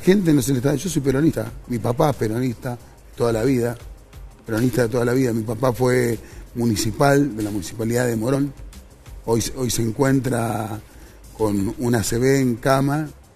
gente no se le está dando. Yo soy peronista, mi papá es peronista, toda la vida, peronista de toda la vida. Mi papá fue municipal de la municipalidad de Morón. Hoy, hoy se encuentra con una CB en cama,